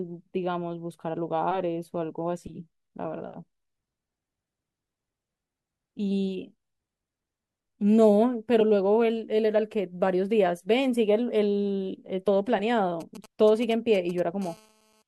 él, digamos, buscara lugares o algo así, la verdad. Y No, pero luego él, él era el que varios días, ven, sigue el, el, eh, todo planeado, todo sigue en pie. Y yo era como,